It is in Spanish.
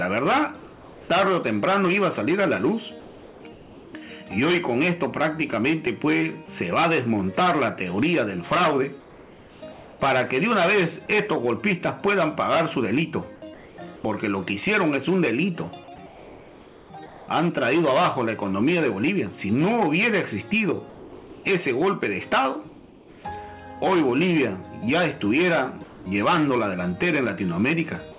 la verdad tarde o temprano iba a salir a la luz. Y hoy con esto prácticamente pues se va a desmontar la teoría del fraude para que de una vez estos golpistas puedan pagar su delito. Porque lo que hicieron es un delito. Han traído abajo la economía de Bolivia. Si no hubiera existido ese golpe de Estado, hoy Bolivia ya estuviera llevando la delantera en Latinoamérica